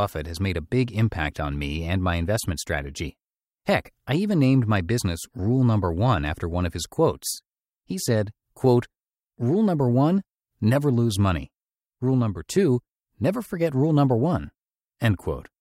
Buffett has made a big impact on me and my investment strategy. Heck, I even named my business Rule Number One after one of his quotes. He said, quote, Rule number one, never lose money. Rule number two, never forget rule number one, end quote.